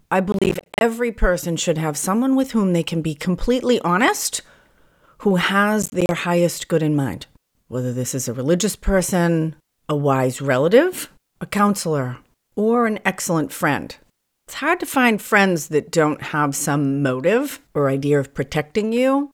I believe every person should have someone with whom they can be completely honest who has their highest good in mind, whether this is a religious person, a wise relative, a counselor, or an excellent friend. It's hard to find friends that don't have some motive or idea of protecting you